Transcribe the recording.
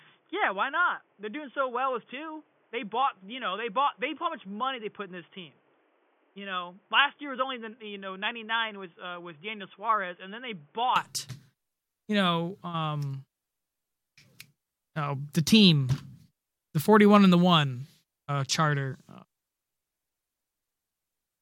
yeah, why not? They're doing so well as two. They bought you know they bought they how much money they put in this team. You know, last year was only the you know ninety nine was uh, was Daniel Suarez, and then they bought you know um oh, the team, the forty one and the one uh, charter